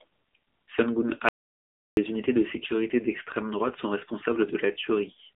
Sunghoon des unités de sécurité d'extrême-droite sont responsables de la tuerie.